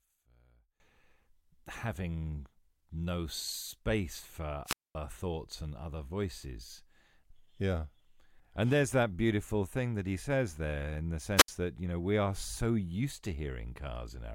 of uh, having no space for other thoughts and other voices. Yeah. And there's that beautiful thing that he says there, in the sense that, you know, we are so used to hearing cars in our